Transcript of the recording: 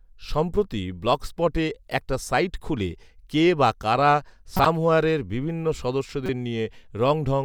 সম্প্রতি ব্লগস্পটে একটা সাইট খুলে কে বা কারা সামহোয়্যারের বিভিন্ন সদস্যদের নিয়া রংঢং